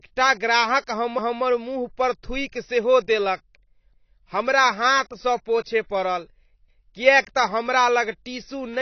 एकटा ग्राहक हमर मुँह पर थूकि सेहो देलक। हमरा हाथसँ पोछय पड़ल किएक तँ हमरा लग टिश्यू